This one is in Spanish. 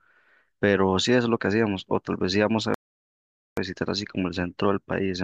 pero sí eso es lo que hacíamos, o tal vez íbamos a visitar así como el centro del país